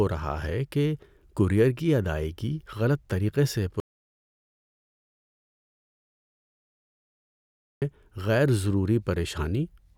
ہو رہا ہے کہ کورئیر کی ادائیگی غلط طریقے سے غیر ضروری پریشانی